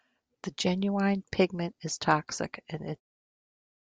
The genuine pigment is toxic, and its use today is